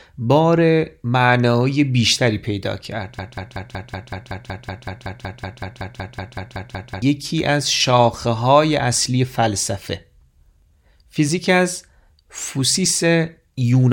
بار معنایی بیشتری پیدا کرد یکی از شاخه های اصلی فلسفه فیزیک از فوسیس یونانی